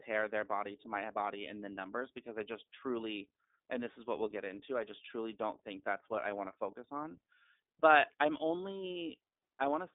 compare their body to my body and the numbers because I just truly and this is what we'll get into. I just truly don't think that's what I want to focus on. But I'm only I want to